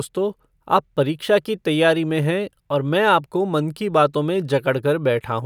दोस्तो, आप परीक्षा की तैयारी में हैं और मैं आपको मन की बातों में जकड़ कर बैठा